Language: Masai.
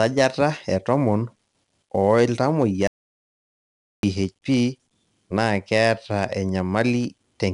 esajata e tomon oo ltamoyia PPHP naa keeta enyamali